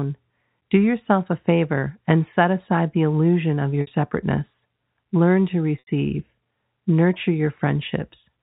do yourself a favor and set aside the illusion of your separateness. Learn to receive, nurture your friendships,